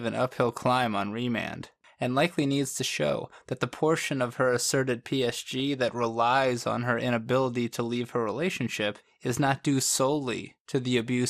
an uphill climb on remand, and likely needs to show that the portion of her asserted PSG that relies on her inability to leave her relationship is not due solely to the abuse